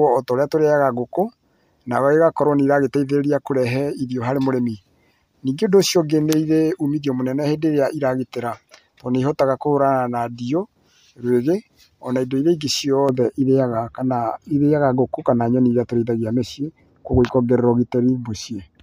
ũtoũrĩa tũrĩaga ngũkũ nayo igakũrũo nĩragĩtĩithĩrĩria kũrĩhĩ irio harĩ mũrĩmi, ningĩ ũndũ ũcio ũngĩ nĩirĩ ũmũthio mũnene hĩndĩrĩa iragitĩra tondũ ñĩihotaga kũhũrana na ndiyo, rwege ũna indo iria ingĩ ciothe irĩaga kana irĩaga ngũkũ kana nyoni iria tũrĩithagia mũciĩ.